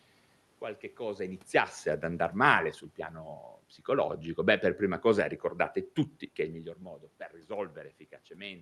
qualche cosa iniziasse ad andare male sul piano psicologico, beh, per prima cosa ricordate tutti che il miglior modo per risolvere efficacemente